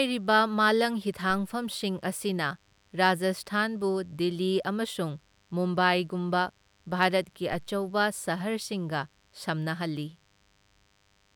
ꯍꯥꯏꯔꯤꯕ ꯃꯥꯂꯪ ꯍꯤꯊꯥꯡꯐꯝꯁꯤꯡ ꯑꯁꯤꯅ ꯔꯥꯖꯁꯊꯥꯟꯕꯨ ꯗꯤꯜꯂꯤ ꯑꯃꯁꯨꯡ ꯃꯨꯝꯕꯥꯏꯒꯨꯝꯕ ꯚꯥꯔꯠꯀꯤ ꯑꯆꯧꯕ ꯁꯍꯔꯁꯤꯡꯒ ꯁꯝꯅꯍꯜꯂꯤ꯫